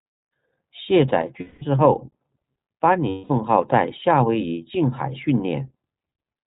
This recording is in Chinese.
卸载军资后班顿号在夏威夷近海训练。